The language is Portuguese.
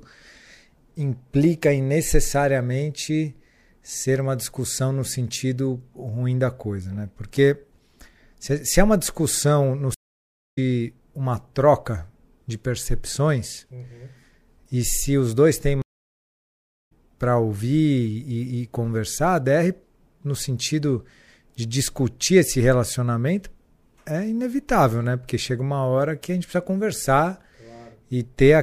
implica em necessariamente ser uma discussão no sentido ruim da coisa, né? Porque se, se é uma discussão no de uma troca de percepções, uhum. e se os dois têm para ouvir e, e conversar, a DR, no sentido de discutir esse relacionamento, é inevitável, né? Porque chega uma hora que a gente precisa conversar claro. e ter